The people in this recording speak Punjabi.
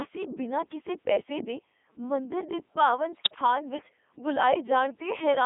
ਅਸੀਂ ਬਿਨਾਂ ਕਿਸੇ ਪੈਸੇ ਦੇ ਮੰਦਰ ਦੇ ਪਾਵਨ ਅਸਥਾਨ ਵਿੱਚ ਬੁਲਾਏ ਜਾਣ 'ਤੇ ਹੈਰਾਨ